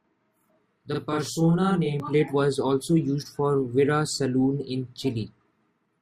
The Persona nameplate was also used for the Wira saloon in Chile.